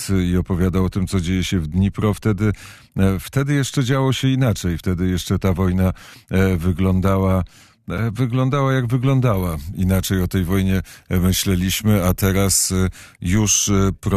i opowiadał o tym, co dzieje się w Dnipro. Wtedy, wtedy jeszcze działo się inaczej. Wtedy jeszcze ta wojna wyglądała E, wyglądała jak wyglądała. Inaczej o tej wojnie e, myśleliśmy, a teraz e, już